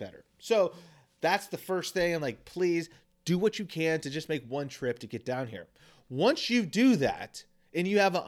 better. So that's the first thing. I'm like, please do what you can to just make one trip to get down here. Once you do that, and you have an